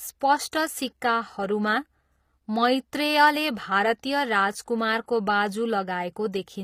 स्पष्ट सिक्काहरूमा, मैत्रेयले भारतीय राजकुमारको बाजु लगाएको